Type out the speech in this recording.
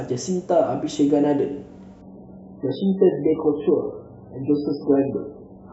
Jacintha Abisheganaden de Coutre and Joseph Grimberg